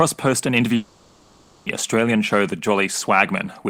cross post an interview Australian show The Jolly Swagman,